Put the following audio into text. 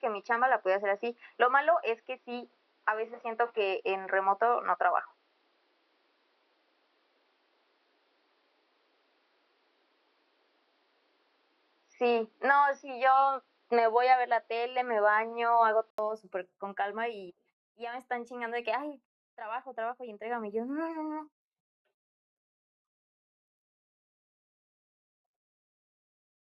que mi chamba la pude hacer así. Lo malo es que sí, a veces siento que en remoto no trabajo. Sí, no, si yo me voy a ver la tele, me baño, hago todo súper con calma y ya me están chingando de que, ay, trabajo, trabajo y entrégame. Y yo, no, no, no, no,